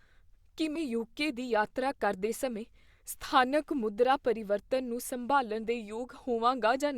ਕੀ ਮੈਂ ਯੂ.ਕੇ. ਦੀ ਯਾਤਰਾ ਕਰਦੇ ਸਮੇਂ ਸਥਾਨਕ ਮੁਦਰਾ ਪਰਿਵਰਤਨ ਨੂੰ ਸੰਭਾਲਣ ਦੇ ਯੋਗ ਹੋਵਾਂਗਾ ਜਾਂ